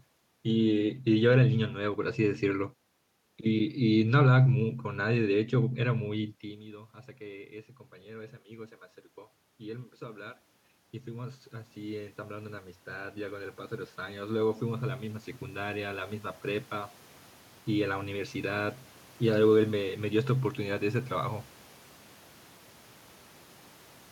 y, y yo era el niño nuevo, por así decirlo. Y, y no hablaba con, con nadie, de hecho, era muy tímido hasta que ese compañero, ese amigo se me acercó y él me empezó a hablar y fuimos así entablando una amistad ya con el paso de los años. Luego fuimos a la misma secundaria, a la misma prepa y a la universidad y luego él me, me dio esta oportunidad de ese trabajo.